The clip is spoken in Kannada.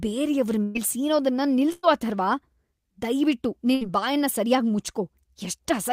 ಬೇರೆಯವ್ರ್‌ ಮೇಲೆ ಸೀನೋದನ್ನ ನಿಲ್ಸು ಅಥರ್ವ. ದಯ್ವಿಟ್ಟು ನಿನ್ ಬಾಯನ್ನ ಸರ್ಯಾಗ್ ಮುಚ್ಕೋ. ಎಷ್ಟ್‌